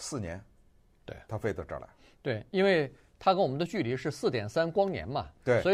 四年，对，他飞到这儿来。对，因为它跟我们的距离是四点三光年嘛。对，所